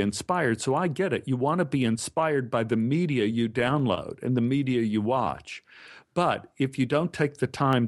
inspired so i get it you want to be inspired by the media you download and the media you watch but if you don't take the time